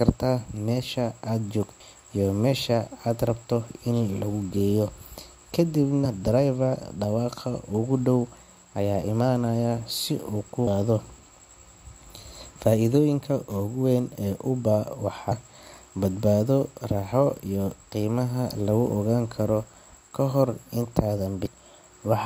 kartaa meesha aad joogto iyo meesha aad rabto in laguu geeyo, kadibna driver dhawaaqa ugu dhow ayaa imaanaya si uu kuu qaado. Faa'iidooyinka ugu weyn ee Uber waxaa ah badbaado, raaxo, iyo in qiimaha lagu ogaan karo kahor intaadan